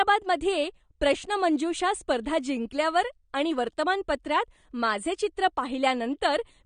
हैदराबादमध्ये प्रश्नमंजुषा स्पर्धा जिंकल्यावर आणि वर्तमानपत्रात माझे चित्र पाहिल्यानंतर